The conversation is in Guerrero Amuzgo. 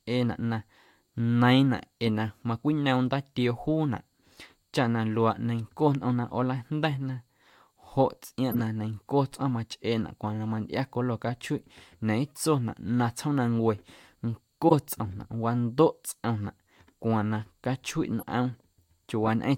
machꞌeenaꞌ na neiiⁿnaꞌ ee na macwiñoom ndaatioo juunaꞌ chaꞌ na luaaꞌ neinⁿco nꞌomna ꞌoolajnda̱na joꞌ tsꞌiaaⁿꞌ na neiⁿnco tsꞌo̱ⁿ machꞌeenaꞌ cwaaⁿ na mantꞌia colo cachuiꞌ ñeetsonaꞌ na tsjoomnancue ncoꞌ tsꞌomnaꞌ, wandoꞌ tsꞌomnaꞌ cwaaⁿ na cachuiꞌ nꞌoom chawaañꞌeⁿ